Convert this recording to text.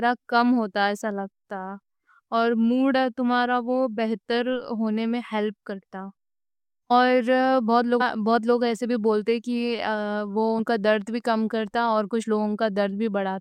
کم ہوتا ایسا لگتا۔ اور موڈ تمہارا وہ بہتر ہونے میں ہیلپ کرتا۔ اور بہت لوگ ایسے بھی بولتے کہ وہ ان کا درد بھی کم کرتا اور کچھ لوگوں کا درد بھی بڑھا